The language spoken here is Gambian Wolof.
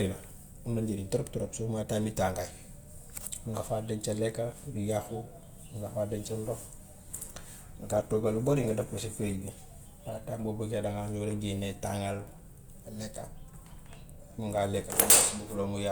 na, am na njëriñ trop trop surement time mi tàngaay, mun nga faa denc lekka du yàqu, mun nga faa denc ndox mun ngaa togga lu bari nga def ko si fridge bi waaye time boo bëggee dangaa ñëw rek génne tàngal nga lekka, mun ngaa lekka bu- bugguloo mu